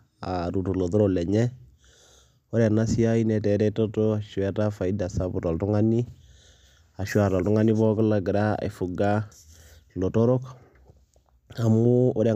aaturu lotorok lenye. Ore ena siai netaa eretoto ashu etaa faida sapuk toltung'ani ashu aa toltung'ani pookin logira aifuga ilotorok amu ore